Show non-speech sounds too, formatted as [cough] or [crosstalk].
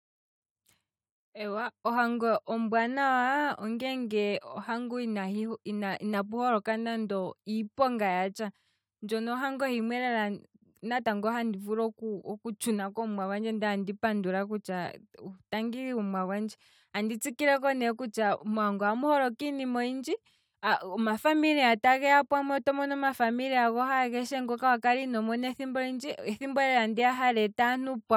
Eewa, ohango ombwaanawa ongeenge ohango ina [hesitation] ina puholoka nande iiponga yatsha, ndjono ohango himwe lela handi vulu okutshuna komuwa gwandje ndee andi pandula kutya tangi omuwa gwandje, andi tsikileko ne kutya mohango ohamu holoka iinima oyindji, omafamilia ta geya pamwe ngoka wa kala ino mona ethimbo olindji, ethimbo lela ndiya hali eta aantu